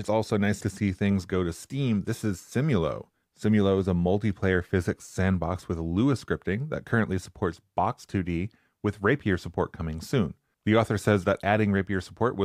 it's also nice to see things go to Steam. This is Simulo. Simulo is a multiplayer physics sandbox with Lua scripting that currently supports Box 2D, with Rapier support coming soon. The author says that adding Rapier support was